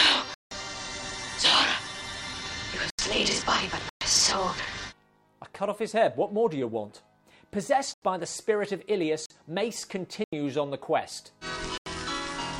no. Zora, you have slayed his body but his soul. I cut off his head. What more do you want? Possessed by the spirit of Ilias, Mace continues on the quest.